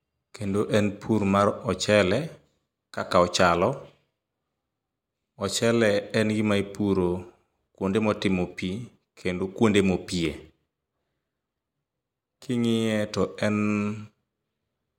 kendo en mar ochele kaka ochalo. Ochele en gima ipuro kuonde motimo pi kendo kuonde mopie. King'iye to en